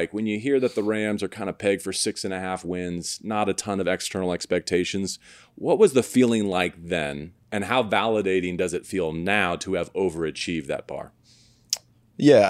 When you hear that the Rams are kind of pegged for six and a half wins, not a ton of external expectations, what was the feeling like then? And how validating does it feel now to have overachieved that bar? Yeah,